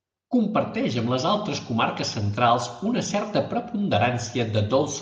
Comparteix amb les altres comarques centrals una certa preponderància de dolços